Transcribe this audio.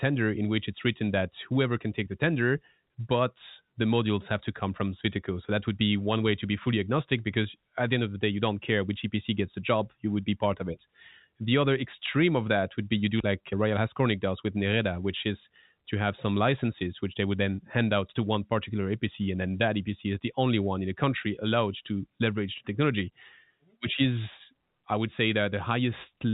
tender in which it's written that whoever can take the tender but the modules have to come from ZwitterCo. So that would be one way to be fully agnostic because at the end of the day, you don't care which EPC gets the job, you would be part of it. The other extreme of that would be you do like Royal Haskoning does with Nereda, which is to have some licenses, which they would then hand out to one particular EPC. And then that EPC is the only one in the country allowed to leverage the technology, mm-hmm. which is I would say that the highest